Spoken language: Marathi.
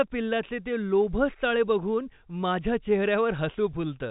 पिल्लांचे ते लोभस चाळे बघून माझ्या चेहऱ्यावर हसू फुलतं.